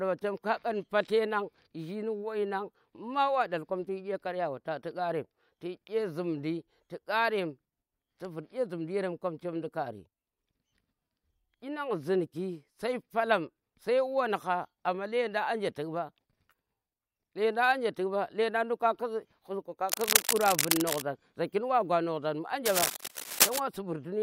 mba chem ka han pale nan njhin wai nan mbu ma ɗali, kom tu yi kye karywe tu kharem tuyi dye zhumdi tu kharem tu vur dye zhumdi yere kom chem du kari dyi nang zinki sai palam sai wanha amma lendan anje tuk mba lendang anje tuk mba. landang duk ka khus khusku ka khus ghura bun noksa za chi wa gwa nokzan mu anje mba chem wa sibir dunye